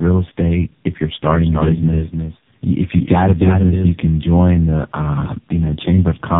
real estate, if you're starting a business. If you've got a business, you can join the uh, you know Chamber of